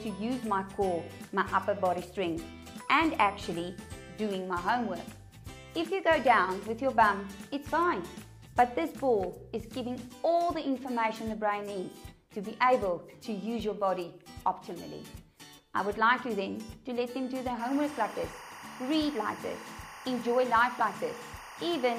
to use my core, my upper body strength, and actually doing my homework. If you go down with your bum, it's fine. But this ball is giving all the information the brain needs to be able to use your body optimally. I would like you then to let them do their homework like this, read like this, enjoy life like this, even